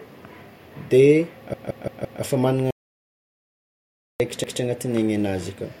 de efa magnagna miraikitry agnatin'ny aignanazy aka